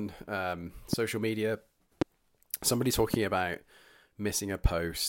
um, social media somebody talking about missing a post